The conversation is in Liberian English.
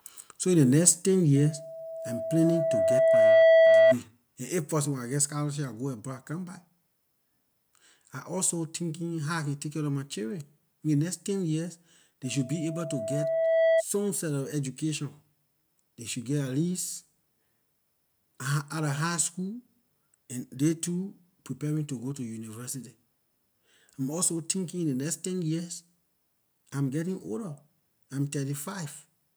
so ley next ten years I planning to geh my degree and if possible when I geh scholarship I go abroad and come back I also thinking how I can take care lor my children in ley next ten years they should be able to get some set of education they should geh at least out of high school and they too preparing to go to university I'm thinking in ley next ten years I'm getting older I'm thirty- five